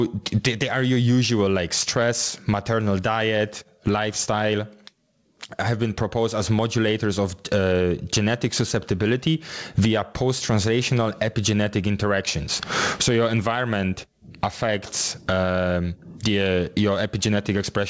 they, they are your usual like stress, maternal diet, lifestyle, have been proposed as modulators of uh, genetic susceptibility via post translational epigenetic interactions. So, your environment affects um, the, uh, your epigenetic expression